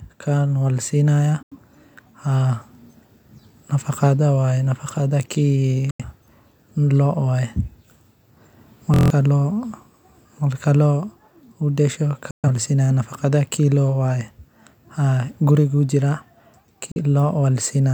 nafaqadha loodha waye. markey looda dasho kan lasiinya haa loo lasinaya